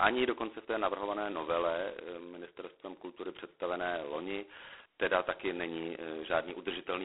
ani dokonce v té navrhované novele eh, ministerstvem kultury představené loni teda taky není e, žádný udržitelný